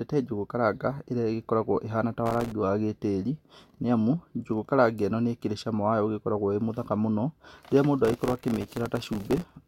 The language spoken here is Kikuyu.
njũgũ karanga ĩrĩa ĩgĩkoragwo ĩhana na rangi wa gĩtĩĩri, nĩ amu njũgũ karanga ĩno nĩ ĩkĩrĩ cama wayo ũgĩkoragwo wĩ mũthaka mũno. Rĩría mũndũ akorwo akĩmĩĩkĩra kĩndũ ta cumbĩ,